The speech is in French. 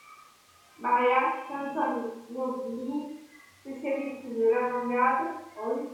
Maria Tsantsanoglou, spécialiste de l'avant-garde russe,